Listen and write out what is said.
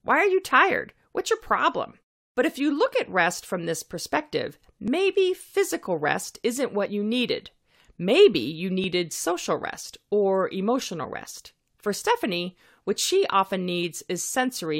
Why are you tired? What's your problem? But if you look at rest from this perspective, maybe physical rest isn't what you needed. Maybe you needed social rest or emotional rest. For Stephanie, what she often needs is sensory